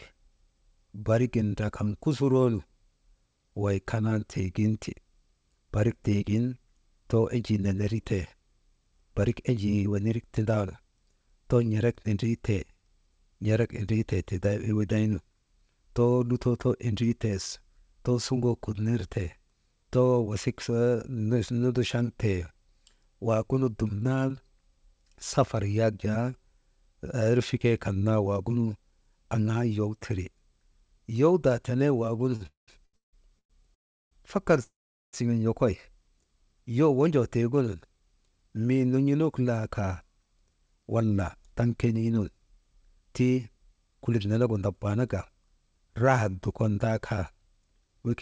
barigin ndrakan kusuroonu wey kanan tiigin ti, barik tiigin too enjii neneritee, barik enjii wenerik tindaanu, too n̰erek nindrii tee n̰erek windriitee tindaynu «hesitation», too lutoo too indrii tee too suŋgoo kut nirtee, too wasik nunduŋchaŋtee, waagunu dumnan safar yak jaa erfikee kan nan aŋaa yow tiri, yowdaa tenee waagunu fakar siŋen yokoy, yoo wojoo tiigunun mii non̰onok laakaa wala taŋ kenii nun, tii kulik nenegu ndabaanaka raahak dukon ndaakaa, wekit